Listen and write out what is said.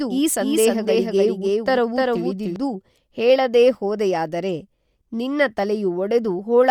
ಇದು ಈ ಸಂದೇಹಗಳಿಗೇ ಉತ್ತರವು ತಿಳಿದಿದ್ದೂ ಹೇಳದೇ ಹೋದೆಯಾದರೆ ನಿನ್ನ ತಲೆಯು ಒಡೆದು